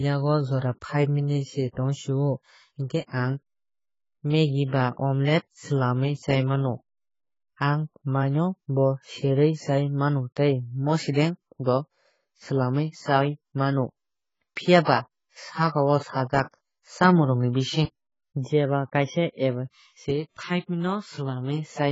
yago jora five minute se tong sio hinkhe anng maggie ba omlete slamwui chai mano. Aang mai no bo serwui chai mano tei mosodeng bo slamwui chaiui mano. Phiaba sakao sajak chamung rokni bisingo jeba kaisa se five minute o slamwui chaui